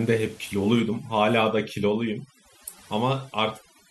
de hep kiloluydum. Hala da kiloluyum. Ama artık